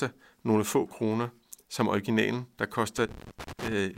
nogle få kroner, som originalen, der koster øh,